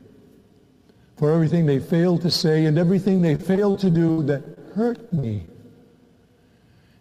for everything they failed to say and everything they failed to do that hurt me.